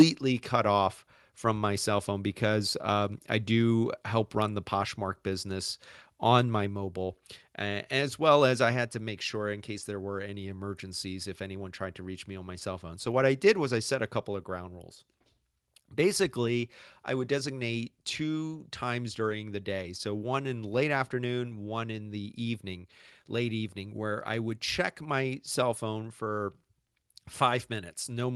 cut off from my cell phone because um, I do help run the Poshmark business on my mobile, as well as I had to make sure in case there were any emergencies if anyone tried to reach me on my cell phone. So, what I did was I set a couple of ground rules. Basically, I would designate two times during the day. So, one in late afternoon, one in the evening, late evening, where I would check my cell phone for five minutes, no